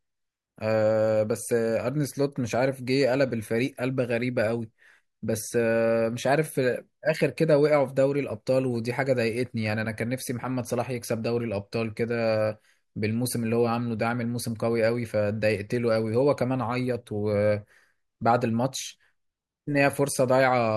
آه بس آه ارني سلوت مش عارف جه قلب الفريق قلبه غريبه قوي بس آه مش عارف في الاخر كده وقعوا في دوري الابطال ودي حاجه ضايقتني يعني انا كان نفسي محمد صلاح يكسب دوري الابطال كده بالموسم اللي هو عامله ده عامل موسم قوي قوي فاتضايقت له قوي هو كمان عيط وبعد الماتش ان هي فرصة ضايعة